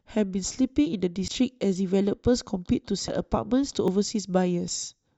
have been slipping in the district as developers compete to sell apartments to overseas buyers